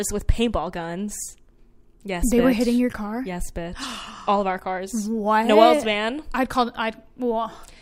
with paintball guns. Yes, they bitch. were hitting your car. Yes, bitch. All of our cars. What? Noel's van. I'd call. I'd well.